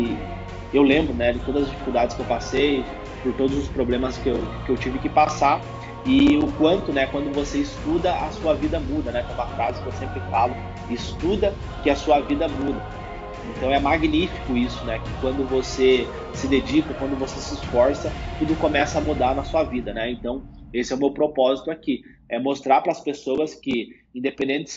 eu lembro né, de todas as dificuldades que eu passei, por todos os problemas que eu, que eu tive que passar e o quanto, né, quando você estuda, a sua vida muda, né? É uma frase que eu sempre falo, estuda que a sua vida muda. Então é magnífico isso, né? Que quando você se dedica, quando você se esforça, tudo começa a mudar na sua vida, né? Então, esse é o meu propósito aqui, é mostrar para as pessoas que independente se